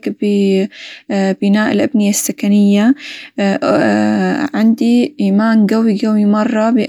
ببناء الأبنية السكنية، عندي إيمان قوي قوي مرة